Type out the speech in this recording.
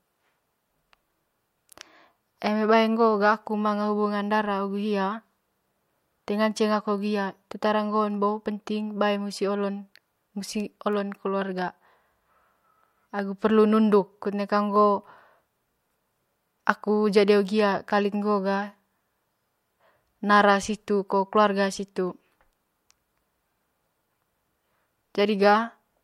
eme bae ngo ga aku manga hubungan dara gu hia toe ngaceng aku agu hia hitu tara ngon bo penting bae musi olong keluarag agu nunduk kut neka ngo'o aku jadi agu hia kaling ngi ga nara situ keluarga situ jadi ga.